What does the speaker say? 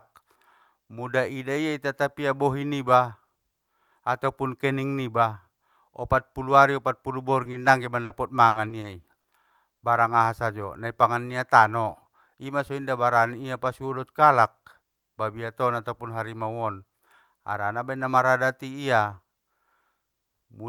muda ida ia i tatap ia bohi niba, atopun kening niba, opatpulu ari opatpulu borngin nangge mandapot mangan ia i, barang aha sajo, naipangan nia tano! Ima so inda barani ia pasuo dot kalak, babiat on atopun harimaon, harana ambaen namaradat i ia!.